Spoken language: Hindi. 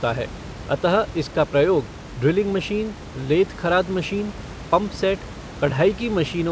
है अतः इसका प्रयोग ड्रिलिंग मशीन, लेथ खराद मशीन, पम्पसैट कढ़ाई की मशीनों